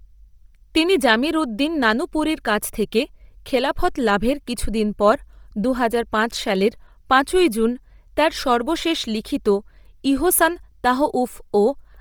তিনি জমিরুদ্দিন নানুপুরির কাছ থেকে খেলাফত লাভের কিছুদিন পর দুহাজার পাঁচ সালের পাঁচই জুন তার সর্বশেষ লিখিত ইহসান তাওউফ ও